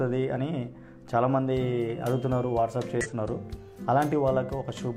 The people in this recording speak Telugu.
దొరుకుతుంది అని చాలామంది అడుగుతున్నారు వాట్సాప్ చేస్తున్నారు అలాంటి వాళ్ళకు ఒక